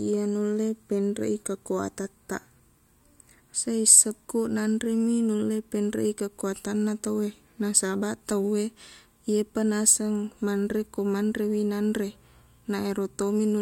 iya nulle penreq i kekuwatattaq saissekkuq nanremi nulle penreq i kekuwatanna tauwe nasabaq tauwe iyepa naseng manre ko manrewi nanre na ero tommi